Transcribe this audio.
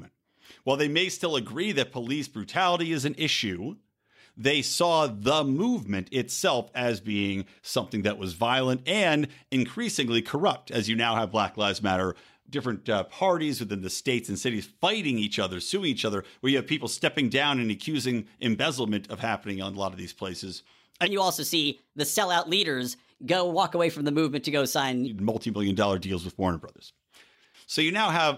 While they may still agree that police brutality is an issue, they saw the movement itself as being something that was violent and increasingly corrupt, as you now have Black Lives Matter different uh, parties within the states and cities fighting each other, suing each other, where you have people stepping down and accusing embezzlement of happening on a lot of these places. And you also see the sellout leaders go walk away from the movement to go sign multi million dollar deals with Warner Brothers. So you now have